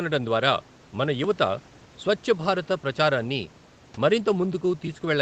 ద్వారా మన యువత స్వఛ్ఛభారత ప్రచారాన్ని మరింత ముందుకు